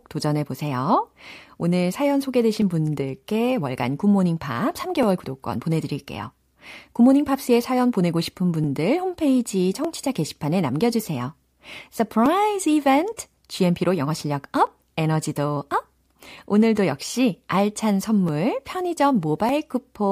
도전해 보세요. 오늘 사연 소개되신 분들께 월간 굿모닝 팝 3개월 구독권 보내드릴게요. 굿모닝 팝스에 사연 보내고 싶은 분들 홈페이지 청취자 게시판에 남겨주세요. 서프라이즈 이벤트! GMP로 영어 실력 업, 에너지도 업! 오늘도 역시 알찬 선물 편의점 모바일 쿠폰